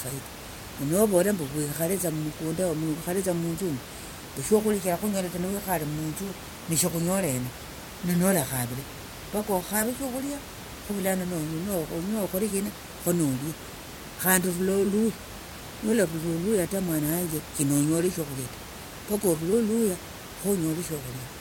efaita ne novola mbu wekhaletsa mukunda omo wekhaletsa munthu nishikhunyole hena nonolakhavire paka okhave shokhulia khuvulano nokhole shina khonolie khandi rula oluya nolarula oluya ta mwana wanje shininyole shokhulia ta paka orule oluya khonyole shokhulia